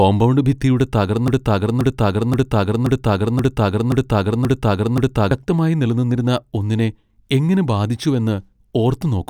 compound ഭിത്തിയുടെ തകർന്ന ശക്തമായി നിലനിന്നിരുന്ന ഒന്നിനെ എങ്ങനെ ബാധിച്ചുവെന്ന് ഓർത്തു നോക്കുക